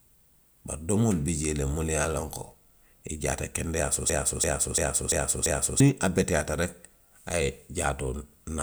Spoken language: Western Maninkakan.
bari doolu bi je le minnu ye a loŋ ko ika jaatakendeyaa so,, niŋ a beteyata reki, a ye jaatoo